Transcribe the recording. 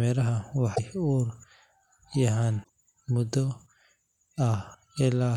Dameeraha waxey uur yahaan mudo ah ila